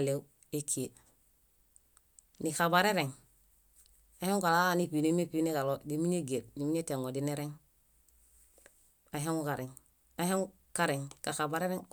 ékie. Nixabarereŋ, ahaŋuġaɭo alaa níṗinemeṗineġaɭo díminegel ditian diŋoniñareŋ? Aihaŋuġareŋ ahaŋukareŋ, kaxabarereŋ